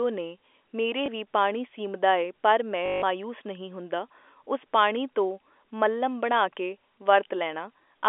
ਨੇ, ਮੇਰੇ ਵੀ ਪਾਣੀ ਸਿੰਮਦਾ ਏ ਪਰ ਮੈਂ ਮਾਯੂਸ ਨਹੀ ਹੁੰਦਾ , ਉਸ ਪਾਣੀ ਤੋ ਮਲ੍ਹਮ ਬਣਾ ਕੇ ਵਰਤ ਲੈਨਾ,